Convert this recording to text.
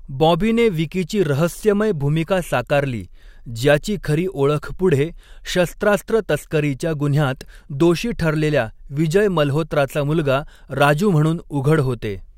बॉबीने 'विकी'ची रहस्यमय भूमिका साकारली, ज्याची खरी ओळख पुढे, शस्त्रास्त्र तस्करीच्या गुन्ह्यात दोषी ठरलेल्या विजय मल्होत्राचा मुलगा 'राजू' म्हणून उघड होते.